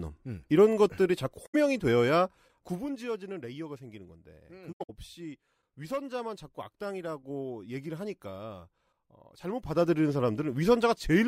놈, 음. 이런 것들이 자꾸 호명이 되어야 구분 지어지는 레이어가 생기는 건데, 음. 그거 없이 위선자만 자꾸 악당이라고 얘기를 하니까, 어, 잘못 받아들이는 사람들은 위선자가 제일